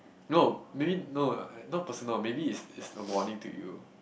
no maybe no not personal maybe is is a warning to you